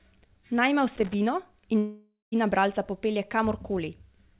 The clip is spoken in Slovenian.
Naj ima vsebino, vsebina bralca popelje kamorkoli.